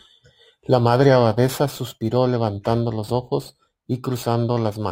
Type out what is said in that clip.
la Madre Abadesa suspiró levantando los ojos y cruzando las